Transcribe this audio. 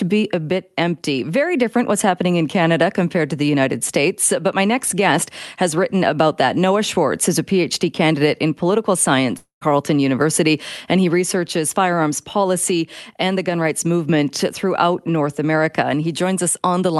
be a bit empty. Very different what's happening in Canada compared to the United States. But my next guest has written about that. Noah Schwartz is a PhD candidate in political science Carleton University, and he researches firearms policy and the gun rights movement throughout North America. And he joins us on the